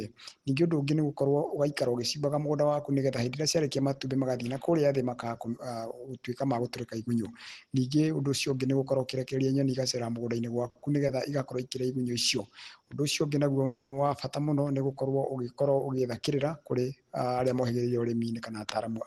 ningĩ ũndũ ũngi nĩgũikaraga ũgĩcimbaga mũgũnda waku nĩgetha hĩndĩ ĩrĩa ciarekia matumbĩ magathie na kũrĩa thĩ makaga gũtũĩka ma gutũrĩka igunyo. Ningĩ ũndũ ũcio ũngĩ nĩ gũkorwo ũkĩrekereria nyoni cigacera mũgũndainĩ waku nĩgetha igakorwo ikĩrĩa igunyo icio. Ũndũ ũciongĩ wa bata muno nĩ gũkorwo ũgĩetha kĩrĩra kũrĩ arĩa mohĩgĩrĩire ũrĩminĩ kana ataramu